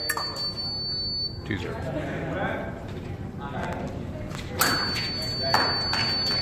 Two zero.